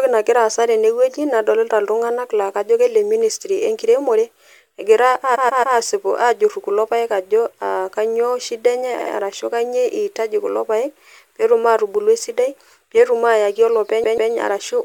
nagira aasa tenewueji nadolta ltunganak lakajo kale ministry enkiremore egira asipu ajoru kulo paek ajo kanyio shida enye arashu kanyio iitaji kulo paek petum atubulu esidai petumu ayaki olopeny arashu